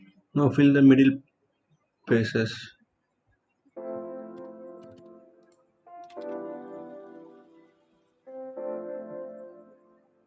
now fill the middle spaces